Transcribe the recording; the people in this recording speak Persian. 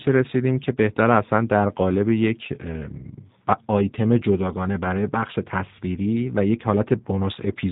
رسیدیم که بهتر اصلا در قالب یک آیتم جداگانه برای بخش تصویری و یک حالت بونوس